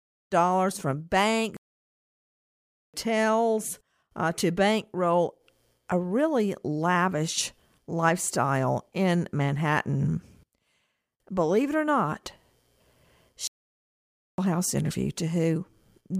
of dollars from banks, hotels, uh, to bankroll a really lavish lifestyle in Manhattan. Believe it or not, she jailhouse interview to who? The